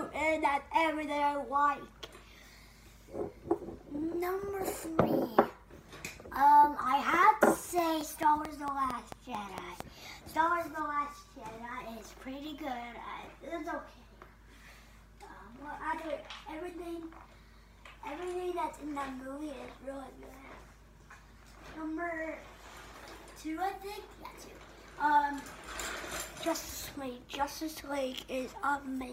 and that everything I like. Number three. Um, I have to say Star Wars The Last Jedi. Star Wars The Last Jedi it's pretty good. I, it's okay. Um, well, other everything, everything that's in that movie is really good. Number two, I think. Yeah, two. Um, Justice League. Justice League is amazing.